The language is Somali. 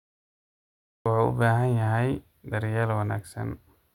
wuxuu u baahan yahay daryeel wanaagsan.